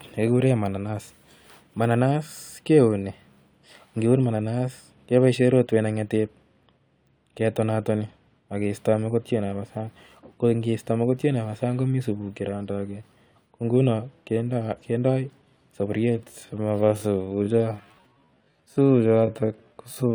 negiguree mananasi, mananas keuni , ngeun mamans kebaishe rotwet ne ngatib ketonatoni egeista mogotyet nebaa sang ngeoista mogotiet nebaa sang komii subuk che randagee , ngunoo kendai saburiet simabaa subucho subuchotok